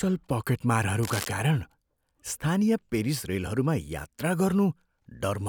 पकेटमारहरूका कारण स्थानीय पेरिस रेलहरूमा यात्रा गर्नु